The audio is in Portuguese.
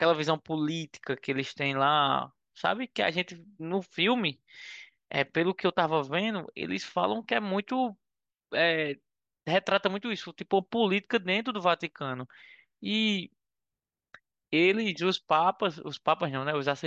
visão política que eles têm lá, sabe? Que a gente no filme, é pelo que eu tava vendo, eles falam que é muito eh, retrata muito isso, tipo, a política dentro do Vaticano. E eles, os papas, os papas não, né? Os